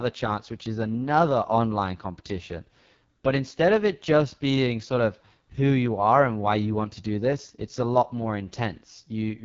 chance, which is another online competition. But instead of it just being sort of who you are and why you want to do this, it's a lot more intense. You